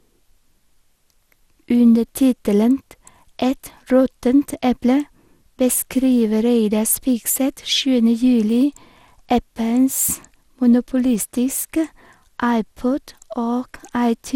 Under tittelen «Et råttent eple» beskriver Reidar Spigseth 7. juli Apples monopolistiske iPod- og